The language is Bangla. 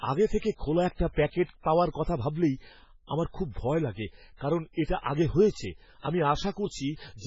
আগে থেকে খোলা একটা প্যাকেট পাওয়ার কথা ভাবলেই আমার খুব ভয় লাগে কারণ এটা আগে হয়েছে; আমি আশা করছি যে